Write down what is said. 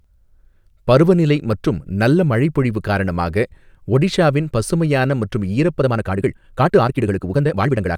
பருவநிலை மற்றும் நல்ல மழைப்பொழிவு காரணமாக, ஒடிஷாவின் பசுமையான மற்றும் ஈரப்பதமான காடுகள் காட்டு ஆர்க்கிடுகளுக்கு உகந்த வாழ்விடங்களாக